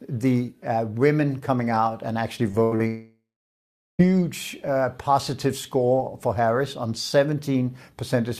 the uh, women coming out and actually voting. huge uh, positive score for Harris on 17 percentage